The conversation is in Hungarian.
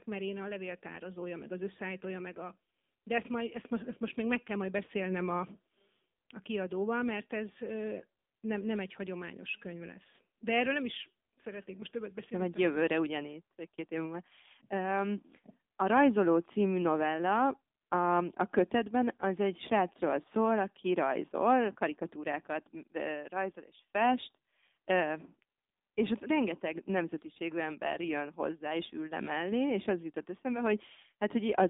mert én a levéltározója, meg az összeállítója, meg a... De ezt, majd, ezt, most, ezt most még meg kell majd beszélnem a, a kiadóval, mert ez nem, nem egy hagyományos könyv lesz. De erről nem is szeretnék most többet beszélni. Nem egy jövőre ugyanígy, vagy két év múlva. Um, a Rajzoló című novella a, a kötetben az egy srácról szól, aki rajzol, karikatúrákat rajzol és fest, és ott rengeteg nemzetiségű ember jön hozzá, és ül le mellé, és az jutott eszembe, hogy hát, hogy az